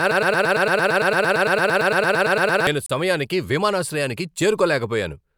నేను సమయానికి విమానాశ్రయానికి చేరుకోలేకపోయాను,